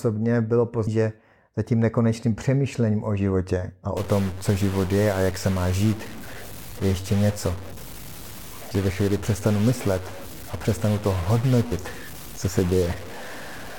osobně bylo poznání, že za tím nekonečným přemýšlením o životě a o tom, co život je a jak se má žít, je ještě něco. Že ve chvíli přestanu myslet a přestanu to hodnotit, co se děje,